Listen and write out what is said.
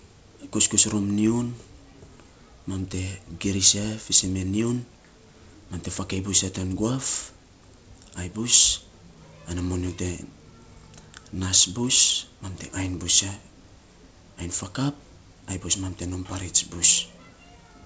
kuskus rom nyiun, mam te giri ya fiisen men nyiun, mam te giris ya mam te fakei bus ya tan guaf, ai bus ana. Moyon te mas bus, mam te ainy bus, ainy fakap, ainy bus mam te nom parits bus.